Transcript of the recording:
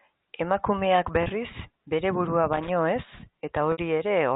Emakumeak, berriz, bere burua baino ez, eta hori ere